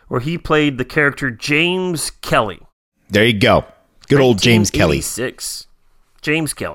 where he played the character James Kelly. There you go. Good old James Kelly. James Kelly.